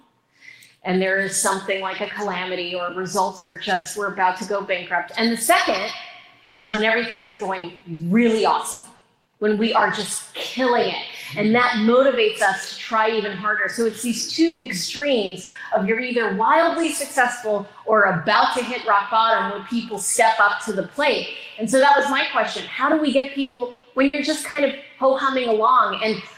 And there is something like a calamity, or results just, we're about to go bankrupt. And the second when everything going really awesome, when we are just killing it and that motivates us to try even harder. So it's these two extremes of you're either wildly successful or about to hit rock bottom when people step up to the plate. And so that was my question. How do we get people when you're just kind of ho humming along? And